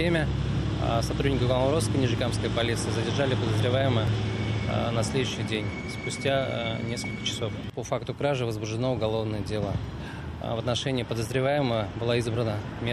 время. А сотрудники главного розыска Нижегамской полиции задержали подозреваемого а, на следующий день, спустя а, несколько часов. По факту кражи возбуждено уголовное дело. В отношении подозреваемого была избрана мера